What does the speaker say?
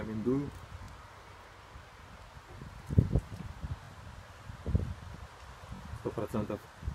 рекомендую. 100%